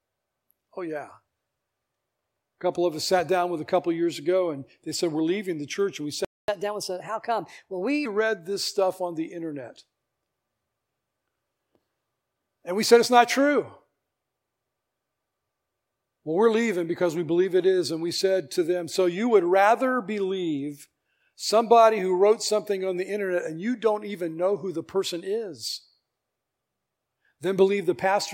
Oh, yeah. A couple of us sat down with a couple years ago and they said, We're leaving the church. And we sat down and said, How come? Well, we read this stuff on the internet. And we said, It's not true. Well, we're leaving because we believe it is. And we said to them, So you would rather believe somebody who wrote something on the internet and you don't even know who the person is then believe the pastors